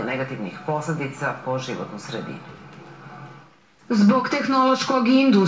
negativnih posledica po životnu sredinu. Zbog tehnološkog i